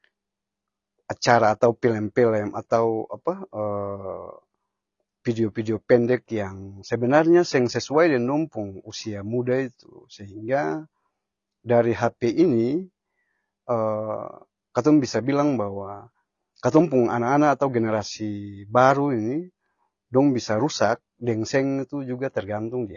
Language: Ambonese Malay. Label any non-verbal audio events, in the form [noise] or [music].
acara atau pelem-pelem atau apa? [hesitation] pideo-pideo pendek yang sebenarnya seng sesuai deng dong pung usia muda itu sehingga, dari hape ini [hesitation] katong bisa bilang bahwa, katong pung ana-ana atau generasi baru ini, dong bisa rusak deng seng itu juga tergantung di